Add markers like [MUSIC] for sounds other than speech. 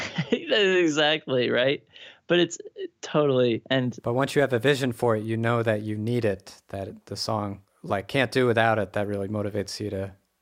[LAUGHS] yeah exactly right. But it's totally and. But once you have a vision for it, you know that you need it. That the song like can't do without it. That really motivates you to